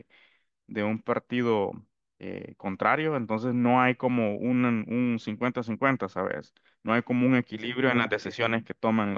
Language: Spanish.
de un partido eh, contrario, entonces no hay como un, un cincuenta-cincuenta ¿sabes? No hay como un equilibrio en las decisiones que toman